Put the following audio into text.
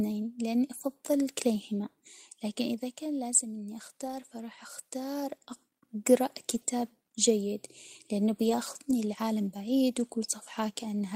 لإني أفضل كليهما، لكن إذا كان لازم إني أختار فراح أختار أجرأ كتاب جيد، لأنه بياخذني لعالم بعيد، وكل صفحة كإنها